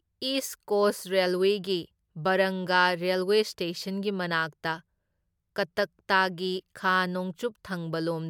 ꯏꯁ ꯀꯣꯁ ꯔꯦꯜꯋꯦꯒꯤ ꯕꯔꯪꯒꯥ ꯔꯦꯜꯋꯦ ꯁ꯭ꯇꯦꯁꯟꯒꯤ ꯃꯅꯥꯛꯇ ꯀꯠꯇꯛꯇꯒꯤ ꯈꯥ ꯅꯣꯡꯆꯨꯞ ꯊꯪꯕꯂꯣꯝꯗ